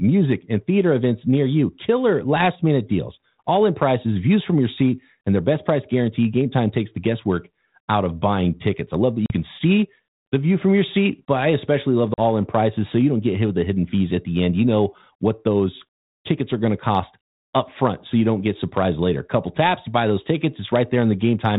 music, and theater events near you. Killer last minute deals, all in prices, views from your seat, and their best price guarantee. Game Time takes the guesswork out of buying tickets. I love that you can see the view from your seat, but I especially love the all in prices so you don't get hit with the hidden fees at the end. You know what those tickets are going to cost up front so you don't get surprised later. Couple taps, you buy those tickets. It's right there in the game time